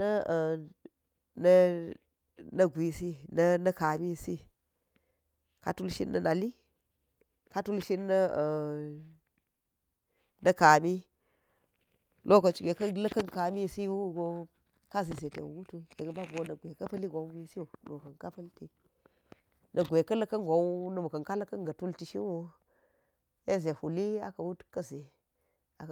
na̱ gwisi, ka tul shin na̱ na li, ka tul shin na̱ kami lokoci gwe ka̱ la̱ka̱n kami si wugo kazi ze ten wutu yek mago na̱ gwe ka̱ pa̱li gwanwi siu, nu ka̱n ka pa̱l ti, na̱ gwe ka la̱kan ga̱ tul ti shin wu sai ze huli a pa ka̱ wut ka̱ ze z ka̱